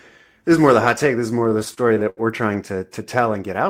this is more of the hot take, this is more of the story that we're trying to to tell and get out